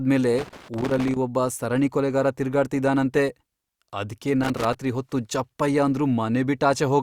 ಊರಲ್ಲಿ ಒಬ್ಬ ಸರಣಿ ಕೊಲೆಗಾರ ತಿರ್ಗಾಡ್ತಿದಾನಂತೆ, ಅದ್ಕೇ ನಾನ್ ರಾತ್ರಿ ಹೊತ್ತು ಜಪ್ಪಯ್ಯ ಅಂದ್ರೂ ಮನೆಬಿಟ್ಟ್ ಆಚೆ